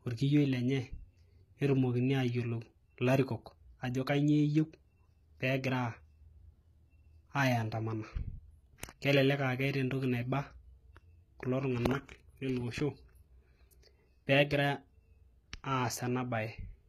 orkiyioi lenye netumokini ayiolou ilarikok ajo kanyio eyieu peegira ae andamana kelelek aa keeta embaye naiba kulo tung'anak lele osho peegira aas ena baye.